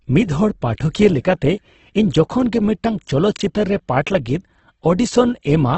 ᱢᱤᱫᱦᱚᱲ ᱯᱟᱴᱷᱚᱠᱤᱭᱟᱹ ᱞᱮᱠᱟᱛᱮ, ᱤᱧ ᱡᱚᱠᱷᱚᱱ ᱜᱮ ᱢᱤᱫᱴᱟᱝ ᱪᱚᱞᱚᱛ ᱪᱤᱛᱟᱹᱨ ᱨᱮ ᱯᱟᱴᱷ ᱞᱟᱹᱜᱤᱫ ᱚᱰᱤᱥᱚᱱ ᱤᱧ ᱮᱢᱟ